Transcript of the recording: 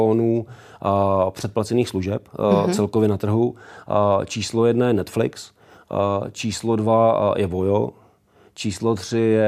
milionů předplacených služeb mm-hmm. celkově na trhu. A, číslo jedna je Netflix, a, číslo dva je Vojo, Číslo tři je